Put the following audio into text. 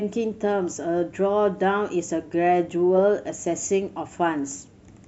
banking terms a drawdown is a gradual accessing of funds